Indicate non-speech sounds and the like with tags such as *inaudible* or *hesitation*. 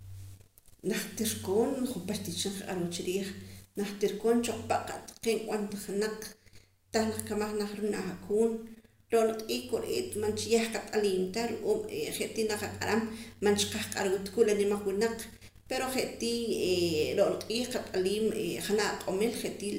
Najtir koon junpach tii cha nqaq'arwa chiriij najtir koon choqpa' qa' taqee' nb'anta ja naq tah naq kamaj naja ruu' janaj ahkuun ro'na q'iij kore'eet man cha yah qat'aliim ta ru'uum je' tii naqaq'aram man cha qahq'arwa ta kuu' la nimaq winaq pero je' tiii ro'na q'iij qat'aliim la aq'omil je' tii *hesitation*